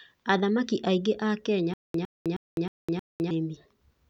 Athaki aingĩ a Kenya arĩmi.